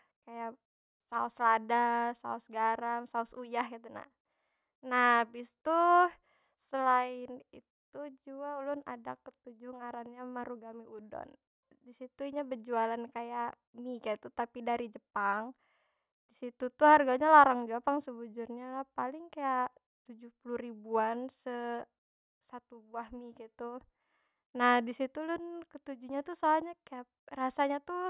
Kaya saos lada, saos garam, saos uyah kaytu nah. Nah, abis tu selain itu jua ulun ada ketuju ngarannya marugame udon. Di situ inya bejualan kaya, mie kaytu tapi dari jepang. Di situ tu harganya larang jua pang sebujurnya lah. Paling kaya, tujuh puluh ribuan se- satu buah mie kaytu. Nah di situ ulun ketujunya tu, soalnya kaya, rasanya tuh.